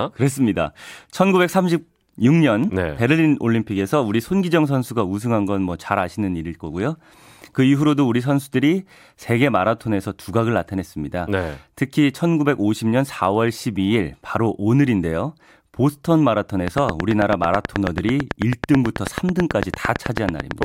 그렇습니다. 1930 6년 네. 베를린 올림픽에서 우리 손기정 선수가 우승한 건 뭐 잘 아시는 일일 거고요. 그 이후로도 우리 선수들이 세계 마라톤에서 두각을 나타냈습니다. 네. 특히 1950년 4월 12일 바로 오늘인데요. 보스턴 마라톤에서 우리나라 마라토너들이 1등부터 3등까지 다 차지한 날입니다.